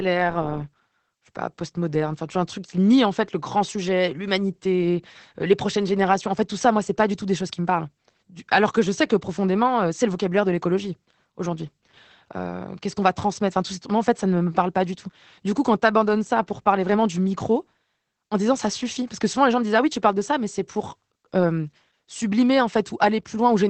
parcellaire, euh, je pas, postmoderne, enfin, tu un truc qui nie en fait le grand sujet, l'humanité, les prochaines générations. En fait, tout ça, moi, c'est pas du tout des choses qui me parlent. Alors que je sais que profondément, c'est le vocabulaire de l'écologie aujourd'hui. Euh, qu'est-ce qu'on va transmettre. Enfin, tout, moi, en fait, ça ne me parle pas du tout. Du coup, quand tu abandonnes ça pour parler vraiment du micro, en disant ça suffit, parce que souvent les gens disent ah oui, tu parles de ça, mais c'est pour euh, sublimer en fait ou aller plus loin ou